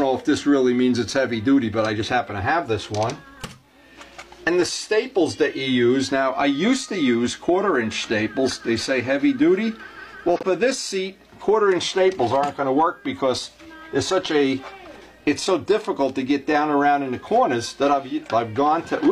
know if this really means it's heavy duty, but I just happen to have this one. And the staples that you use, now I used to use quarter inch staples, they say heavy duty. Well for this seat, quarter inch staples aren't going to work because is such a, it's so difficult to get down around in the corners that I've, I've gone to,